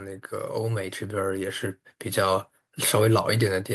那个欧美这边儿也是比较稍微老一点的电